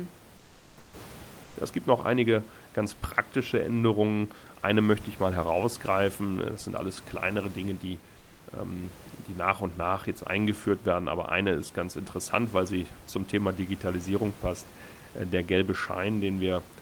Es gibt noch einige ganz praktische Änderungen. Eine möchte ich mal herausgreifen. Das sind alles kleinere Dinge, die ähm, die nach und nach jetzt eingeführt werden. Aber eine ist ganz interessant, weil sie zum Thema Digitalisierung passt. Äh, der gelbe Schein, den wir